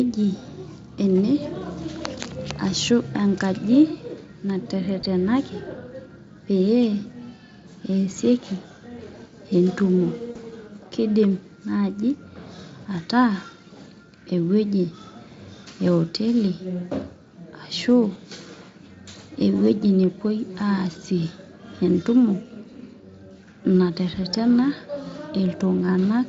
Eweji ene Ashu enkaji nateterenaki pee esieki entumo, kidim naaji ataa eweji eoteli Ashu eweji napoi asie entumo, naterena intunganak